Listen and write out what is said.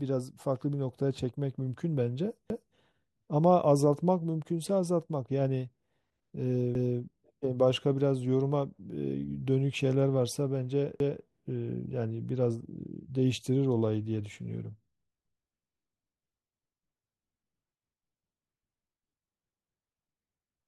biraz farklı bir noktaya çekmek mümkün bence. Ama azaltmak mümkünse azaltmak yani e, e, başka biraz yoruma e, dönük şeyler varsa bence e, yani biraz değiştirir olayı diye düşünüyorum.